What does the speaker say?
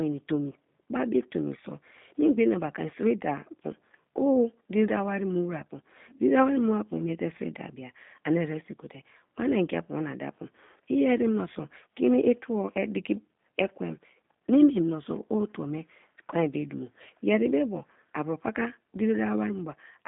ini tomi ba be tomi so memgha enebaka en sme dapu o diri dawo wari dawo wari muo apu inete sbi daa bia ani eresi gote wana nginpu na wana daapu ere minso keni ituo diki ekewem ninii minso otuo me kon be dumo yeri be bo abro paka disi dawo wari mu ba